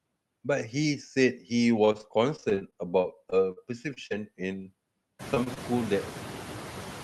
but he said he was concerned about a perception in some school that